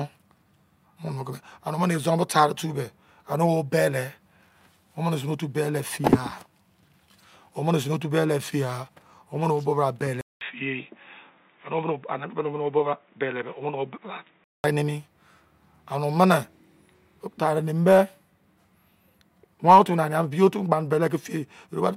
mo ke ane o mene izon bo tara tu ke ane wo bele wo mene zino otu bele fi yai wo mene u bo bra bele fi ye ane wo mene o bo bele tare nini, ane o mene tare ni be wan otu bo na bio otu kpo gba ne bele ke fi ye yoruba